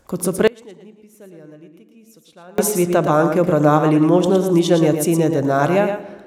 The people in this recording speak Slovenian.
Kot so prejšnje sveta banke obravnavali možnost znižanja cene denarja,